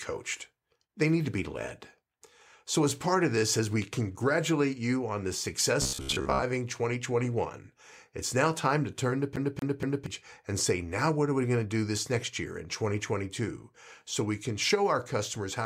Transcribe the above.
coached they need to be led. So as part of this, as we congratulate you on the success of surviving 2021, it's now time to turn the page and say, now what are we going to do this next year in 2022? So we can show our customers how